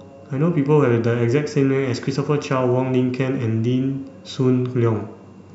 I know people have the exact name as Christopher Chia Wong Lin Ken and Lee Hoon Leong